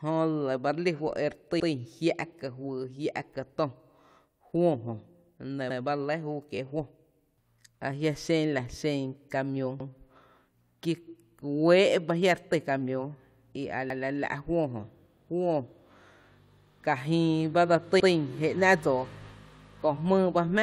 lɇ ba re týn jia’ ká’ fyy, jia’ ka töö fǿǿ Jó, la nɇ ba re lɇ e júú kiee’ fǿǿ, ajia’ xen la xen camiüü kí wɇɇ’ ba e jia’ re tý camiüü i a la ka la’ fǿǿ jö, fǿǿ kajÿÿ ba dse týn jé ‘ná’ dsóo kö jmýý ba jmⱥⱥ